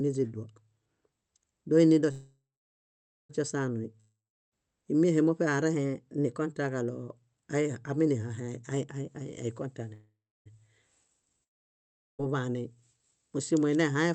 niźiduo. Doini dośosaanui. Ímiehe muṗe arẽhe nikotãġaɭo aminihae ai ai kotane. buḃaanei, mósimo inehãe